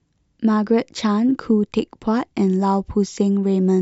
Margaret Chan Khoo Teck Puat and Lau Poo Seng Raymond